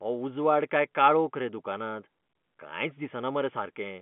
हो उजवाड काय काळोख रे दुकानांत, कांयच दिसना मरे सारकें.